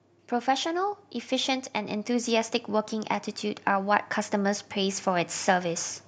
professional efficient and enthusiastic working attitude are what customers praise for its service